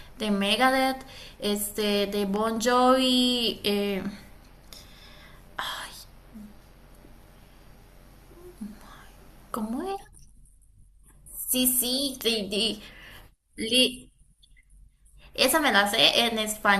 de Megadeth, este, de Bon Jovi, eh, ¿cómo es Sí, sí, de- de- li- esa me la sé en español,